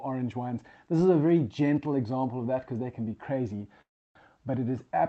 orange wines. This is a very gentle example of that because they can be crazy, but it is